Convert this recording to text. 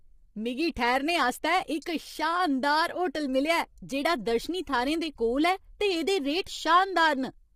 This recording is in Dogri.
मिगी ठैह्रने आस्तै इक शानदार होटल मिलेआ ऐ जेह्ड़ा दर्शनी थाह्रें दे कोल ऐ ते एह्दे रेट शानदार न।